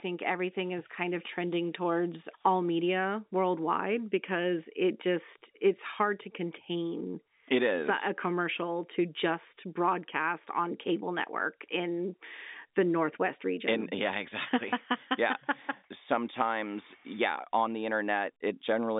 think everything is kind of trending towards all media worldwide because it just, it's hard to contain. It is a commercial to just broadcast on cable network in the Northwest region. yeah, exactly. yeah. Sometimes, yeah, on the internet, it generally